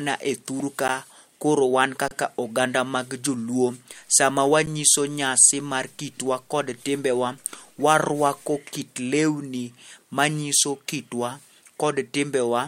e thur ka, koro wan kaka oganda mag joluo, sama wanyiso nyasi mar kitwa kod kitemba, warwako kit lweni manyiso kitwa kod timbewa,